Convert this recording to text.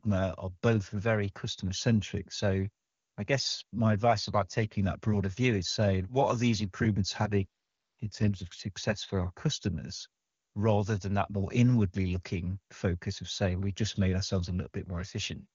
Sigma are both very customer centric. So I guess my advice about taking that broader view is saying, what are these improvements having in terms of success for our customers? Rather than that more inwardly looking focus of saying we just made ourselves a little bit more efficient.